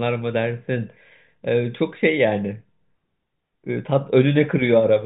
mı dersin? E, çok şey yani. E, tat önüne kırıyor